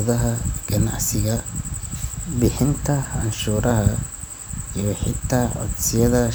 rukhsadaha ganacsiga, bixinta cashuuraha iyo xitaa codsiyada